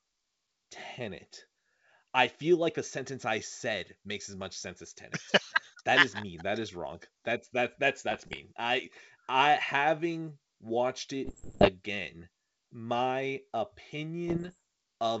Tenet. I feel like the sentence I said makes as much sense as tenet. that is mean. That is wrong. That's that's that's that's mean. I I having watched it again, my opinion of